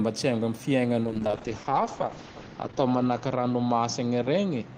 manembatsembagne fiagna ndaty hafa. Atao manaky ranomasigne regny.